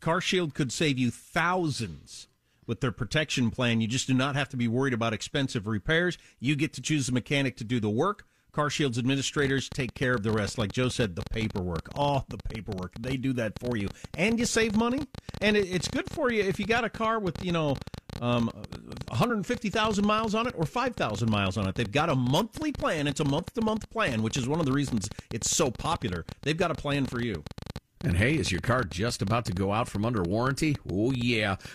Car Shield could save you thousands with their protection plan. You just do not have to be worried about expensive repairs. You get to choose a mechanic to do the work. Car Shields administrators take care of the rest. Like Joe said, the paperwork. Oh, the paperwork. They do that for you. And you save money. And it's good for you if you got a car with, you know, um, 150,000 miles on it or 5,000 miles on it. They've got a monthly plan. It's a month to month plan, which is one of the reasons it's so popular. They've got a plan for you. And hey, is your car just about to go out from under warranty? Oh yeah.